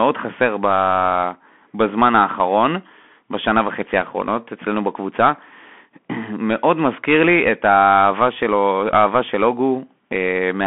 מאוד חסר ב... בזמן האחרון, בשנה וחצי האחרונות, אצלנו בקבוצה. מאוד מזכיר לי את האהבה שלו, האהבה של הוגו אה,